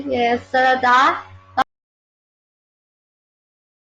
is Xeloda,